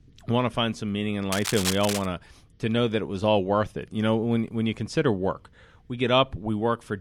want to find some meaning in life and we all want to to know that it was all worth it. You know, when when you consider work, we get up, we work for